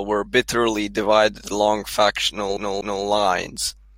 were bitterly divided along factional lines.